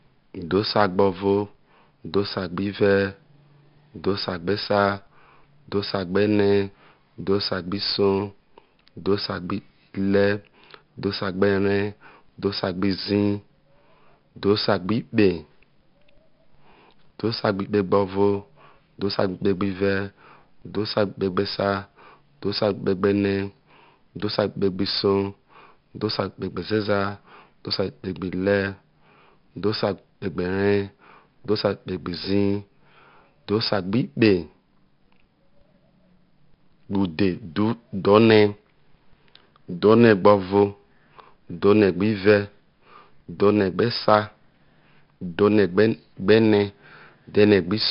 udhosa gbovo udhosa gbive udhosa gbesa udhosagbene udhosagbisoi udhosagbihre udhosagberee udhosagbidi udhosagbikpe udhosagbelkpeg bo̠vo̠ udhosagbikpegbive udhosagbikpegbesai udhosagbikpegbene udhusagbikpegbsoi udhosagbe/kpegbezeza udhosagbekegbibre udhosagbikpegberee udhosagbikpegbizi udhosagbikpe udhe udhoudhone udhonegbo̠vo̠ udhonegbive udhonegbesa udhonegbegbene udhone gbiso